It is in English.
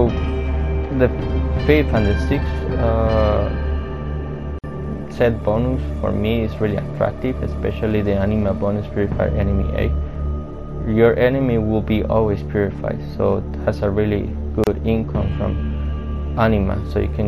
the 5th and the 6th uh, set bonus for me is really attractive, especially the Anima bonus Purified Enemy 8 your enemy will be always purified. So that's a really good income from anima. So you can